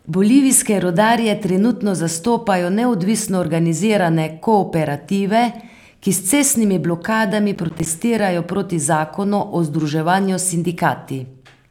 Bolivijske rudarje trenutno zastopajo neodvisno organizirane kooperative, ki s cestnimi blokadami protestirajo proti zakonu o združevanju s sindikati.